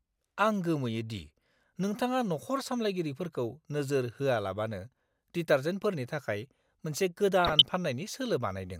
आं गोमोयो दि नोंथाङा नखर सामलायगिरिफोरखौ नोजोर होआलाबानो डिटार्जेन्टफोरनि थाखाय मोनसे गोदान फान्नायनि सोलो बानायदों!